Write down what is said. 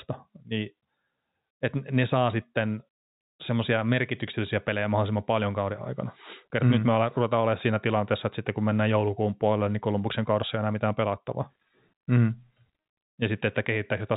niin että ne saa sitten semmoisia merkityksellisiä pelejä mahdollisimman paljon kauden aikana. Kert, mm. Nyt me mm-hmm. ruvetaan olemaan siinä tilanteessa, että sitten kun mennään joulukuun puolelle, niin Kolumbuksen kaudessa ei enää mitään pelattavaa. Mm. Ja sitten, että kehittääkö taas